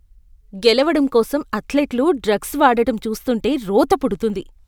గెలవడం కోసం అథ్లెట్లు డ్రగ్స్ వాడటం చూస్తుంటే రోత పుడుతుంది.